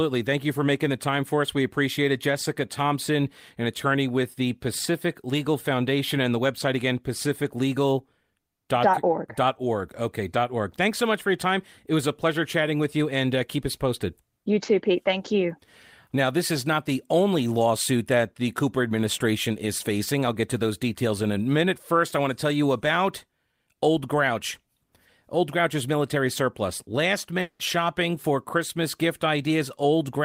Thank you for making the time for us. We appreciate it. Jessica Thompson, an attorney with the Pacific Legal Foundation and the website again pacificlegal.org. Dot org. Dot org. Okay, dot org. Thanks so much for your time. It was a pleasure chatting with you and uh, keep us posted. You too, Pete. Thank you. Now, this is not the only lawsuit that the Cooper administration is facing. I'll get to those details in a minute. First, I want to tell you about Old Grouch. Old Grouch's military surplus. Last minute shopping for Christmas gift ideas. Old